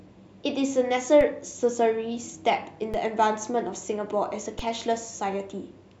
it is a step in the advancement of Singapore as a cashless society